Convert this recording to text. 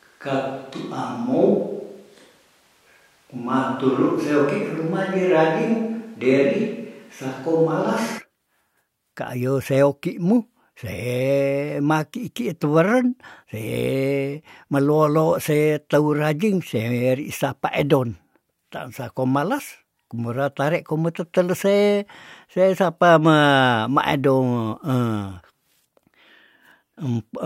Kakutu amou maturu seoki rumah giraging deri sako malas, kayo seokimu se makiki tuweren re melolo se tau rajin seri sapa edon tan sako malas kumera tare kome tetelese, se sapa me madong em-